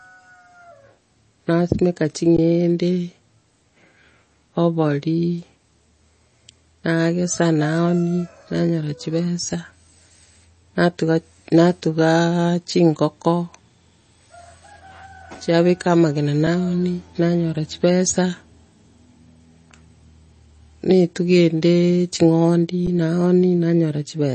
nasimeka ching'ende, obori, nagesa, naonia, nanyora chibesa, natuga- natugaa chingoko, chiabeka amagena naonia, nanyora chibesa, natuge ende chingondi, naonia, nanyora chibesa.